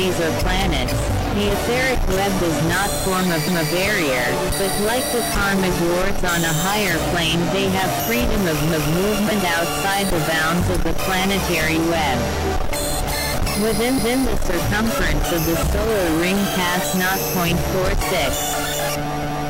are planets, the etheric web does not form a barrier, but like the karmic dwarves on a higher plane they have freedom of movement outside the bounds of the planetary web. Within the circumference of the solar ring pass 0.46.